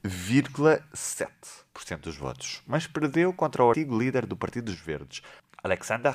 49,7% dos votos, mas perdeu contra o antigo líder do Partido dos Verdes, Alexander